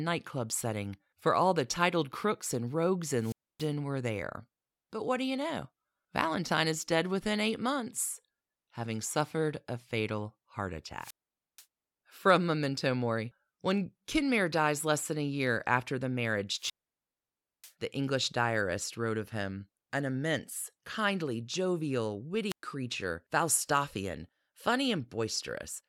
nightclub setting, for all the titled crooks and rogues in were there. But what do you know? Valentine is dead within eight months, having suffered a fatal heart attack. From Memento Mori When Kenmare dies less than a year after the marriage, the English diarist, wrote of him an immense, kindly, jovial, witty creature, Falstaffian, funny and boisterous,